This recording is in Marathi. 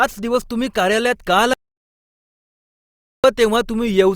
पाच दिवस तुम्ही कार्यालयात का आला हवं तेव्हा तुम्ही येऊ